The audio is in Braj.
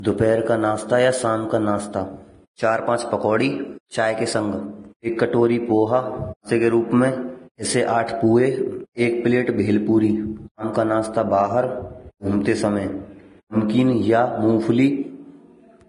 दोपहर का नाश्ता या शाम का नाश्ता। चार-पांच पकौड़ी चाय के संग। एक कटोरी पोहा सेवन के रूप में। जैसे आठ पूरे, एक प्लेट भेलपूरी। शाम का नाश्ता बाहर घूमते समय नमकीन या मूंगफली एक